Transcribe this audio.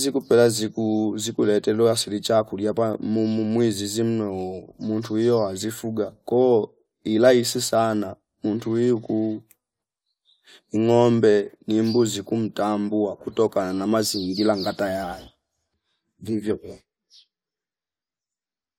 zikupela ziku- zikulete ddoa sili chakulia bwa mumu mwizi zimnwo mutwia wa zifuga ko ilaisi sana muntui kuu, ngombe ni mbuzi kumtambua kutokana na mazingira ngata ya vivyo kwe